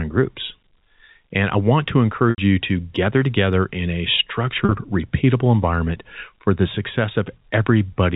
groups. And I want to encourage you to gather together in a structured, repeatable environment for the success of everybody